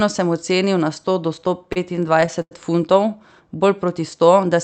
sem ocenil na sto do sto petindvajset funtov, bolj proti sto, da